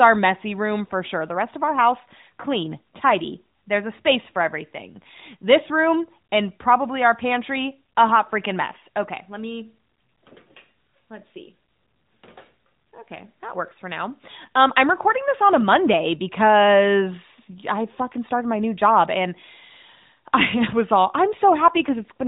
our messy room for sure. The rest of our house, clean, tidy. There's a space for everything. This room and probably our pantry, a hot freaking mess. Okay, let me, let's see okay, that works for now. Um, I'm recording this on a Monday because I fucking started my new job and I was all, I'm so happy because it's going